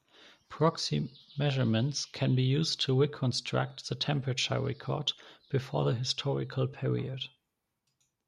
Proxy measurements can be used to reconstruct the temperature record before the historical period.